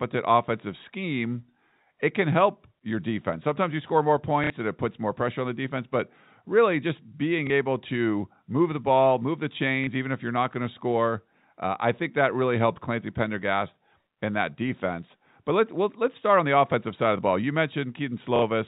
offensive scheme, it can help your defense. Sometimes you score more points and it puts more pressure on the defense, but really just being able to move the ball, move the chains, even if you're not going to score. Uh, I think that really helped Clancy Pendergast and that defense. But let's well, let's start on the offensive side of the ball. You mentioned Kedon Slovis.